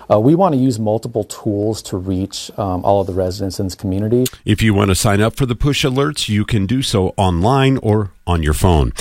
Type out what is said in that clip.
Uh, we want to use multiple tools to reach um, all of the residents in this community. If you want to sign up for the push alerts, you can do so online or on your phone.